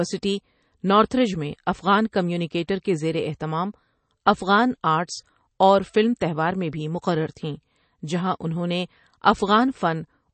university, Northridge میں Afghan communicator کے زیر اہتمام افغان آرٹس اور فلم تہوار میں بھی مقرر تھیں جہاں انہوں نے افغان فن